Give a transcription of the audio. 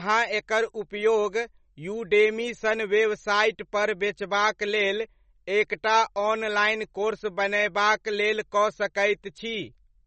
अहाँ एकर उपयोग यूडेमी सन वेबसाइटपर बेचबाक लेल एक टा ऑनलाइन कोर्स बनयबाक लेल कऽ सकैत छी।